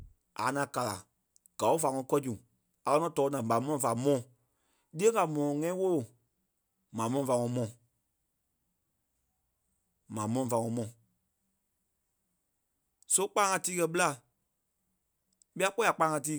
a ŋaŋ kala gao fá ŋɔnɔ kɛ̀ zu a kɛ̀ nɔ́ tóo naa m̀á mɔlɔŋ fá mɔ́. Lîyaŋ a mɔlɔŋ ŋɛ́i wolo maa mɔlɔŋ fá ŋɔnɔ mɔ̀. Maa mɔlɔŋ fá ŋɔnɔ mɔ̀. So kpâlaŋ ŋa tii kɛ́ ɓela. ɓîa kpɔ́ ya kpâlaŋ ŋa tii